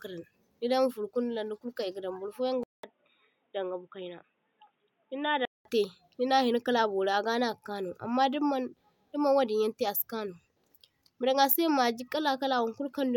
kadaŋ nidaŋ furkun da lundayan kulu kan e gadaŋ, burfoyaŋ gaba daŋ gabu kayna dinnadaŋ a’tai dinna hina kala bori a gano a gano aga kanu amma dimman dimman wadinyaŋtai asi kanu. Madaŋ asai magi kala kala wankulu kaŋ